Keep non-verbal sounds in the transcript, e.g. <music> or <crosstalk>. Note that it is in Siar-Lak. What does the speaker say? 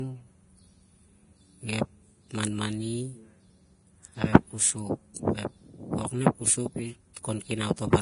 epi manmeri <noise> ap ep kusup. Ep wok nunep kusupkon kinau toh